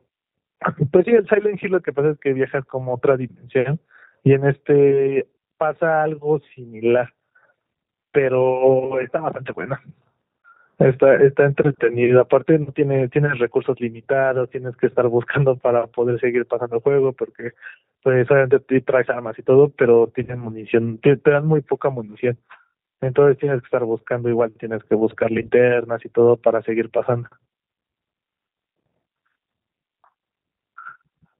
pues sí, el Silent Hill lo que pasa es que viajas como a otra dimensión. Y en este pasa algo similar. Pero está bastante buena. Está, está entretenido. Aparte, no tiene, tienes recursos limitados, tienes que estar buscando para poder seguir pasando el juego, porque pues obviamente te traes armas y todo, pero tienen munición, te, te dan muy poca munición. Entonces tienes que estar buscando, igual tienes que buscar linternas y todo para seguir pasando.